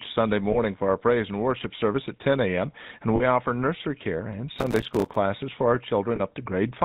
Sunday morning for our praise and worship service at 10 a.m., and offer nursery care and Sunday school classes for our children up to grade